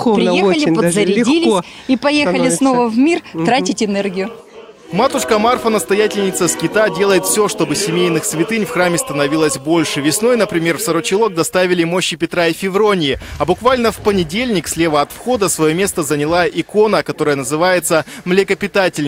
духовно приехали, очень подзарядились легко и поехали становится. снова в мир тратить энергию. Матушка Марфа, настоятельница скита, делает все, чтобы семейных святынь в храме становилось больше. Весной, например, в Сорочелок доставили мощи Петра и Февронии. А буквально в понедельник слева от входа свое место заняла икона, которая называется «Млекопитательница».